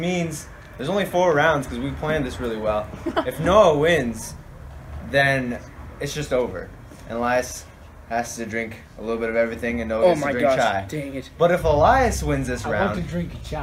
means there's only four rounds because we planned this really well. if Noah wins, then it's just over. Elias has to drink a little bit of everything and Noah oh has to drink gosh, chai. Dang it. But if Elias wins this I round, want to drink chai.